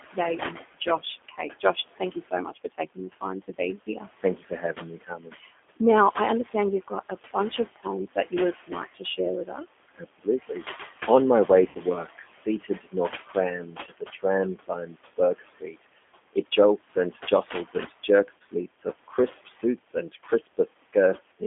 today is Josh Cake. Josh, thank you so much for taking the time to be here. Thank you for having me, Carmen. Now, I understand you've got a bunch of poems that you would like to share with us. Absolutely. On my way work, seated not crammed, the tram climbs Bourke Street. It jolts and jostles and jerks fleets of crisp suits and crispest skirts